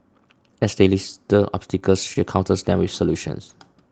as they list the obstacles she counters them with solutions